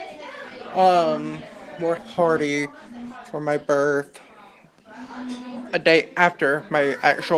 Um, we're party for my birth. A day after my actual